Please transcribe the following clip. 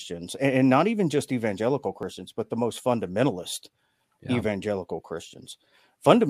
Christians, and not even just evangelical Christians, but the most fundamentalist yeah. evangelical Christians.